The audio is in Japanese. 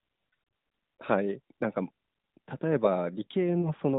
はい。なんか、例えば理系のそ